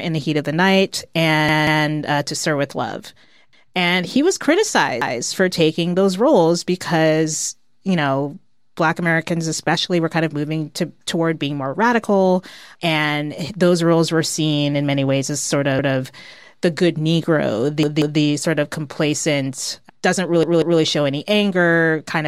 In the Heat of the Night, and uh, To Sir with Love. And he was criticized for taking those roles because, you know, Black Americans, especially, were kind of moving to, toward being more radical. And those roles were seen in many ways as sort of the good Negro, the sort of complacent, doesn't really show any anger kind